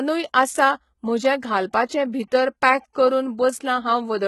आसा म्हजें घालपाचें भितर पॅक करून बसलां हांव